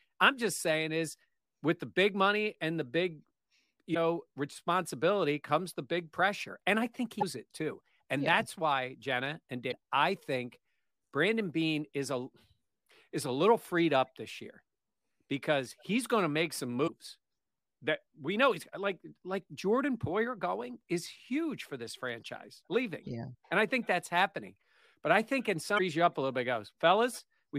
I'm just saying is with the big money and the big, you know, responsibility comes the big pressure. And I think he knows it too. And yeah. that's why Jenna and I think Brandon Beane is a is a little freed up this year because he's going to make some moves that we know he's like like Jordan Poyer going is huge for this franchise leaving. Yeah. And I think that's happening. But I think in some frees you up a little bit. Goes, fellas, we've